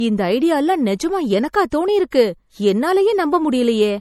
இந்த ஐடியால்லாம் நிஜமா எனக்கா தோனியிருக்கு? என்னாலேயே நம்ப முடியலையே!